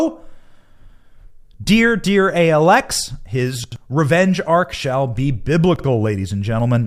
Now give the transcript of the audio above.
Dear, dear ALX, his revenge arc shall be biblical, ladies and gentlemen.